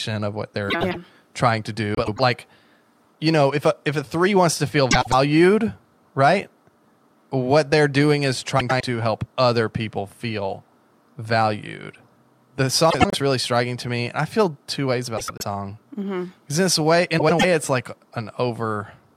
of what they're yeah. trying to do. But like, you know, if a, if a three wants to feel valued, right? What they're doing is trying to help other people feel valued. The song that's really striking to me, I feel two ways about this song. Because mm-hmm. in a way, in a way, it's like an over